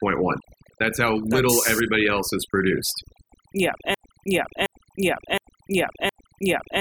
point one. That's how little that's, everybody else is produced. Yeah, and